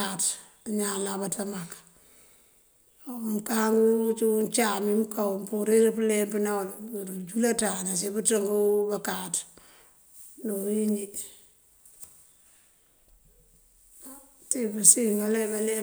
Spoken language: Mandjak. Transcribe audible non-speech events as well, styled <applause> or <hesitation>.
bañaan alabaţa mak. <hesitation> ka <hesitation> uncáam wí mënká wuŋ mënpurir pëleempëna wul këru julaţáan ací pëţënk bakáaţ dí uwínjí. Á ţí pësiyën kaloŋ wíba